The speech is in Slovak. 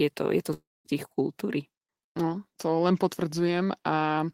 Je to, je to ich kultúry. No, to len potvrdzujem a